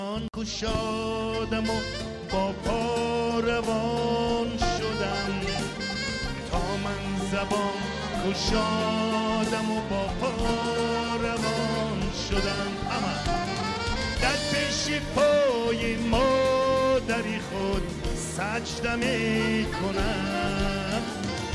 کشادم و با پا روان شدم تا من زبان کشادم و با پا روان شدم اما در پیش پای مادری خود سجده می کنم